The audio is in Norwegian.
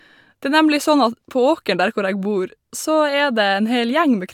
Det er nemlig sånn at på åkeren der hvor jeg bor, så er det en hel gjeng med